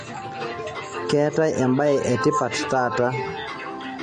keetae embae e tipat taata